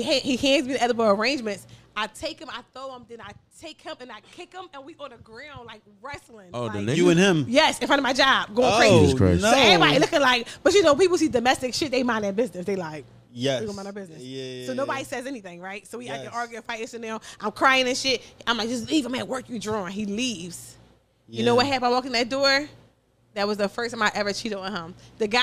he hands me the edible arrangements. I take him, I throw him, then I take him and I kick him, and we on the ground like wrestling. Oh, like, the nigga? you and him? Yes, in front of my job, going oh, crazy. Christ. No. So everybody looking like, but you know, people see domestic shit, they mind their business. They like. Yes. We gonna mind our business. Yeah, yeah so nobody yeah. says anything, right? So we yes. I can argue fight this and now. I'm crying and shit. I'm like, just leave. him at work, you drawing. He leaves. Yeah. You know what happened? I walk in that door. That was the first time I ever cheated on him. The guy